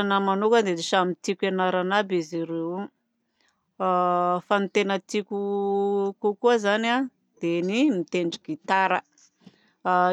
ohatranahy manokana dia samy tiako hianarana aby izy roa. Fa ny tena tiako kokoa zany dia ny mitendry gitara.